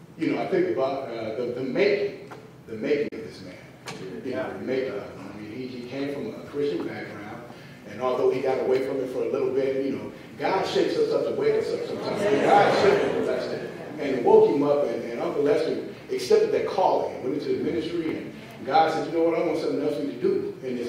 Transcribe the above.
you know, I think about uh, the, the making, the making of this man. You yeah. know, the making of him. I mean, he, he came from a Christian background, and although he got away from it for a little bit, you know, God shakes us up to wake us up sometimes. God shook him, Lester, and woke him up, and, and Uncle Lester accepted that calling and went into the ministry, and God said, you know what, I want something else for you to do in this